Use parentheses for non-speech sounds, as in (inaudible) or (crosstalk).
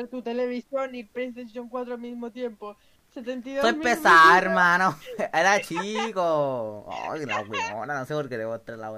tu televisión y PlayStation 4 al mismo tiempo? 72 Estoy pesada, hermano. (laughs) Era chico. Ay, la weona, no sé por qué le traer la